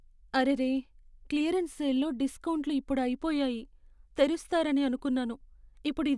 అరెరే! క్లియరెన్స్ సేల్లో డిస్కౌంట్లు ఇప్పుడు అయిపోయాయి. తెరుస్తారని అనుకున్నాను, ఇప్పుడు